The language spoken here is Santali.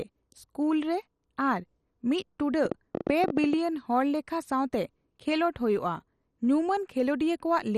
ᱥᱠᱩᱞᱨᱮ ᱟᱨ ᱢᱤᱛ ᱴᱩᱰᱟᱹᱜ ᱯᱮ ᱵᱤᱞᱤᱭᱚᱱ ᱦᱚᱲᱞᱮᱠᱷᱟ ᱥᱟᱣᱛᱮ ᱠᱷᱮᱞᱳᱰ ᱦᱳᱭᱳᱜᱼᱟ; ᱧᱩᱢᱟᱱ ᱠᱷᱮᱹᱞᱳᱰᱤᱭᱟᱹ ᱠᱚᱣᱟᱜ